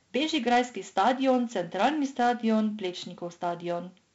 Bežigrajski stadion, Centralni stadion, Plečnikov stadion.